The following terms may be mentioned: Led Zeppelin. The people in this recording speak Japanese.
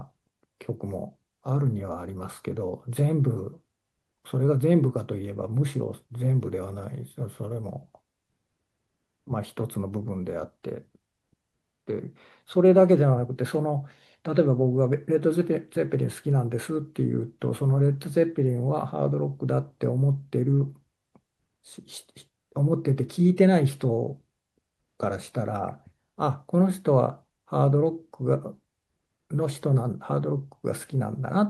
曲もあるにはありますけど、全部、それが全部かといえば、むしろ全部ではない、そそれも、まあ、一つの部分であって、それだけじゃなくてその例えば僕がレレッド・ゼペ、ゼッペリン好きなんですって言うとそのレッド・ゼッペリンはハードロックだって思ってるしし思ってて聞いてない人からしたらあこの人はハードロックがの人なんハードロックが好きなんだなっ